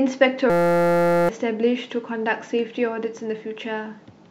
inspectorates established to conduct safety audits in the future